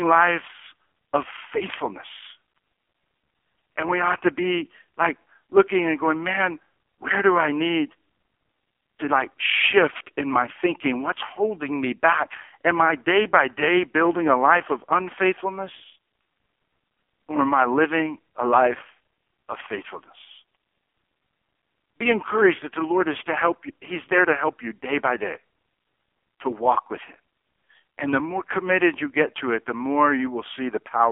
lives of faithfulness. And we ought to be like looking and going, man, where do I need to like shift in my thinking? What's holding me back? Am I day by day building a life of unfaithfulness? Or am I living a life of faithfulness? Be encouraged that the Lord is to help you. He's there to help you day by day to walk with Him. And the more committed you get to it, the more you will see the power